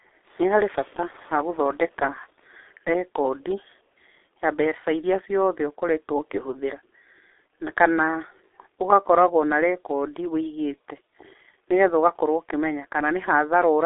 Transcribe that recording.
Nĩ harĩ bata wa gũthondeka rekondi, ya mbeca iria ciothe ũkoretwo ũkĩhũthĩra. Na kana ũgakoragũo na rekondi ũigĩte nĩ getha ũgakorũo ũkĩmenya kana nĩ hathara